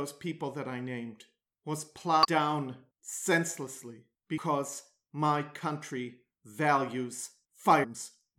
those people that I named was plowed down senselessly because my country values firearms